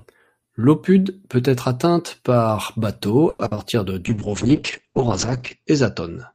Lopud peut être atteinte par bateau à partir de Dubrovnik, Orasac et Zaton.